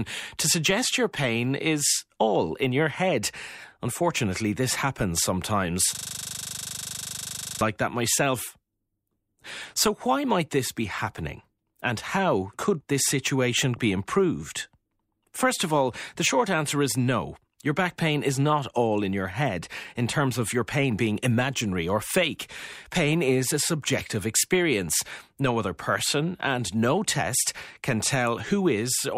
to suggest your pain is all in your head. Unfortunately, this happens sometimes. like that myself. So, why might this be happening? And how could this situation be improved? First of all, the short answer is no. Your back pain is not all in your head, in terms of your pain being imaginary or fake. Pain is a subjective experience. No other person and no test can tell who is